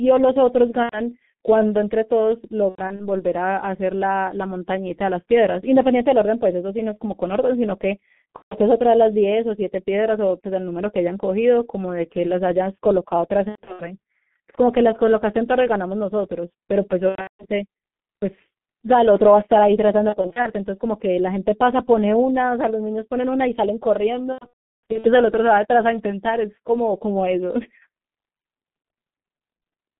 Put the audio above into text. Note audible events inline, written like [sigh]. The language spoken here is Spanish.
o los otros ganan cuando entre todos logran volver a hacer la, la montañita de las piedras, independiente del orden, pues eso sí no es como con orden, sino que coloques otra de las 10 o 7 piedras o pues el número que hayan cogido, como de que las hayas colocado atrás en torre. Es como que las colocaste en torre, ganamos nosotros, pero pues obviamente pues, o sea, el otro va a estar ahí tratando de poncharte. Entonces, como que la gente pasa, pone una, o sea, los niños ponen una y salen corriendo, y entonces el otro se va detrás a intentar, es como, como eso. [laughs]